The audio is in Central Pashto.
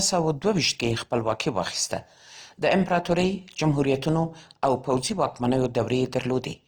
سوه او دوه ویشت کې یې خپلواکي واخیسته. د امپراتورۍ، جمهوریتونو او پوځي واکمنیو دورې یې درلودې.